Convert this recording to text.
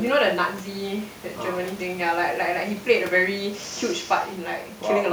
you know the Nazi the Germany thing ya like like like he played a very huge part in like killing a